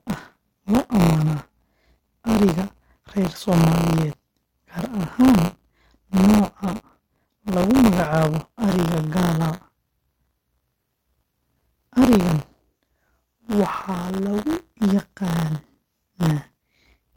ah loo amaanaa ariga reer Somaliyeed gaar ahaan nooca lagu magacaabo. Arigan waxaa lagu yaqaan